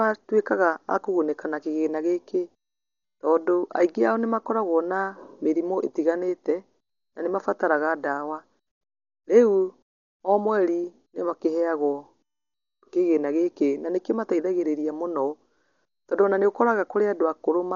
nĩmatuĩkaga a kũgunĩka na kĩgĩna gĩkĩ, tondũ aingĩ ao nĩmakoragwo na mĩrimũ ĩtiganĩte na nĩmabataraga ndawa, rĩu o mweri nĩmakĩheagwo kĩgĩna gĩkĩ na nĩkĩmateithagĩrĩria mũno, tondũ ona nĩũkoraga kũrĩ andũ akũrũ